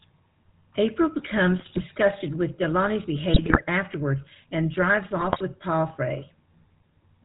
April becomes disgusted with Delauney's behaviour afterward and drives off with Palfrey.